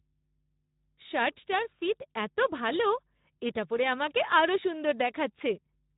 শার্টটার fit এত ভালো! এটা পরে আমাকে আরও সুন্দর দেখাচ্ছে।